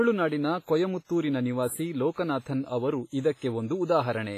ತಮಿಳುನಾಡಿನ ಕೊಯಮತ್ತೂರಿನ ನಿವಾಸಿ ಲೋಕನಾಥನ್ ಅವರು ಇದಕ್ಕೆ ಒಂದು ಉದಾಹರಣೆ.